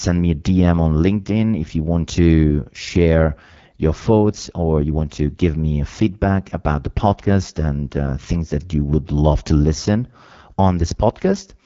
send me a DM on LinkedIn if you want to share your thoughts or you want to give me a feedback about the podcast and uh, things that you would love to listen on this podcast.